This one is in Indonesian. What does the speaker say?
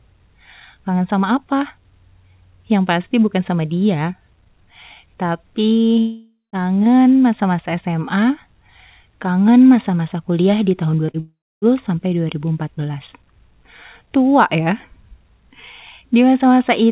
Kangen sama apa? Yang pasti bukan sama dia. Tapi kangen masa-masa SMA, kangen masa-masa kuliah di tahun 2010 sampai 2014. Tua ya. Di masa-masa